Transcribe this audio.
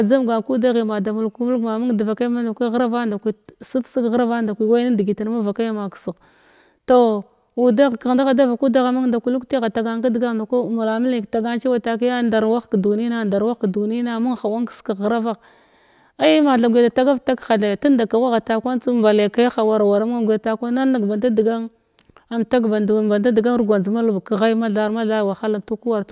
dzan gan kudaghi ma da mulku mulg ma mung devakai mung ndaku ghravan ndaku sevseg ghavan ndakwi wai nidegit invaki ama kəsegh mung ndaku lutki agha tagan kadgagh ndaku nra mulgnim kətagan cewa takiya ndar wah kəduni na ndar wah kədunina mung wah kesegh kəghravagh ai matha guya da tagar tag ha theɓe tenda kagh wagha takwan tsum bale kai ha war wara mung am guya takwan nulneg bande degan am tag ban-du bande degar gwanjd malbeg kaghai mathar matha wahaln tuk war